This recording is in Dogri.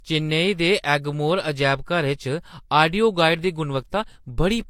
चेन्नई दे एगमोर अजैबघरै च आडियो गाइड दी गुणवत्ता बड़ी